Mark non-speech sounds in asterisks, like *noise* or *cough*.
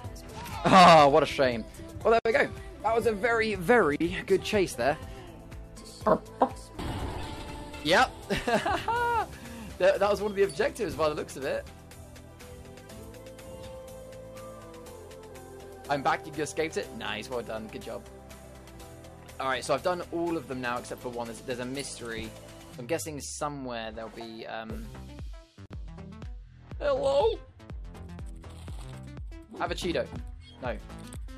Ah, oh, what a shame. Well, there we go. That was a very, very good chase there. Yep. *laughs* that, that was one of the objectives by the looks of it. I'm back. You escaped it. Nice. Well done. Good job. All right. So I've done all of them now except for one. There's, there's a mystery. I'm guessing somewhere there'll be. Um... Hello. Have a Cheeto. No.